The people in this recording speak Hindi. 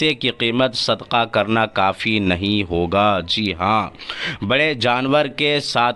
की कीमत सदका करना काफ़ी नहीं होगा जी हाँ बड़े जानवर के सातवें